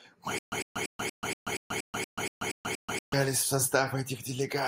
Мы включались в состав этих